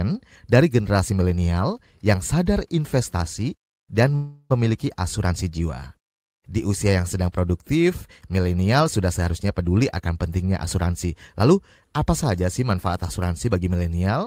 dari generasi milenial yang sadar investasi dan memiliki asuransi jiwa. Di usia yang sedang produktif, milenial sudah seharusnya peduli akan pentingnya asuransi. Lalu, apa saja sih manfaat asuransi bagi milenial?